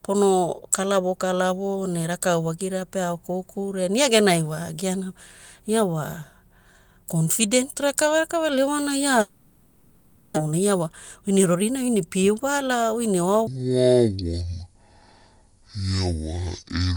pono kalavo kalavo ne rakau wagira pe ao koukouria ne ia genai wa agiaana, ia wa confident rakava rakava lewana ia na ia wa, oi ne rorinai, oi ne pie wala, oi ne oaovo aovona? Ia wa e